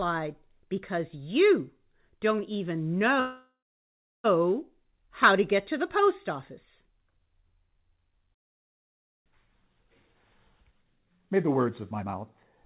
replied, Because you don't even know how to get to the post office. May the words of my mouth